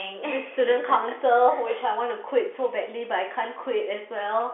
this student council which I want to quit so badly but I can't quit as well